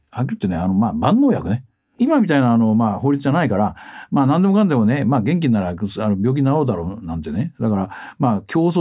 はっきり言ってねあの、まあ、万能薬ね今みたいなあの、まあ、法律じゃないから、まあ、何でもかんでもね、まあ、元気ならあの病気治るだろうなんてねだから、まあ、競争